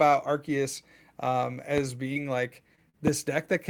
about Arceus um, as being like this deck that can